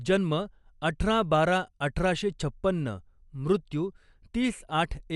जन्म अठरा बारा अठरा शे छप्पन्न, मृत्यू तीस आठ